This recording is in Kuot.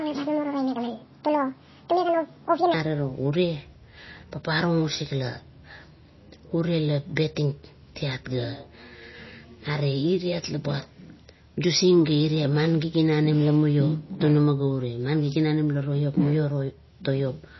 la namo torau ang gaman tulo. Tumegan oian arelo, ure paparung usik labetang tiat ga, are iat la buat dusing ga irie, man giginanim lamuio tuna magaure, man giginanim la toiop la